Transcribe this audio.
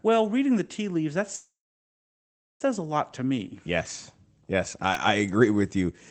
Well, reading the tea leaves, that says a lot to me. Yes. Yes. I, I agree with you.